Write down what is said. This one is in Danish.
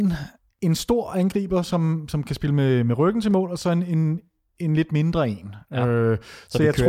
en stor angriber, som, som kan spille med, med ryggen til mål, og så en, en, en lidt mindre en. Ja. Øh, så så vi, jeg kører